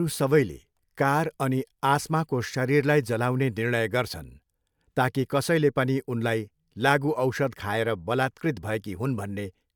सबैले कार अनि आस्माको शरीरलाई जलाउने निर्णय गर्छन् ताकि कसैले पनि उनलाई लागुऔषध खाएर बलात्कृत भएकी हुन् भन्ने